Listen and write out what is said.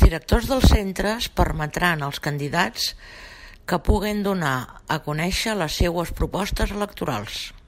directors dels centres permetran als candidats que puguen donar a conéixer les seues propostes electorals.